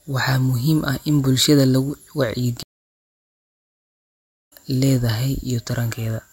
Waxaa muhiim ah in bulshada lagu wacyigaliyo leedahay iyo tarankeeda.